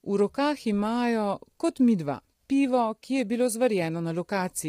V rokah imajo kot midva pivo, ki je bilo zvarjeno na lokaciji.